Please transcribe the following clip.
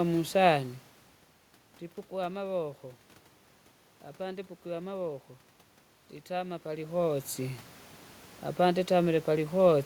musahani, ndipukwa amavoko, apandipukie amavoko, nditama palihosi, apanditamile palihosi,